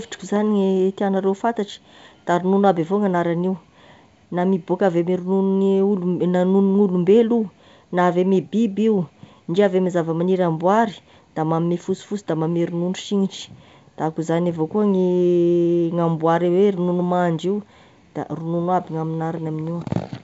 hevitriko zagny tiànareo ho fantatra, da ronono aby avao gn'agnaran'io, na mibôka avy amin'ny ronono rononon'ny- olombelo- na ny nonon'olombelo io, na avy ame biby io, ndre avy amin'ny zava-maniry amboary da magnome fosifosy da magnome ronono signitry, da avy zagny avao koa gny gn'amboary avy e ronono mandry io da ronono avy gn'amy gn'agnarany amin'io.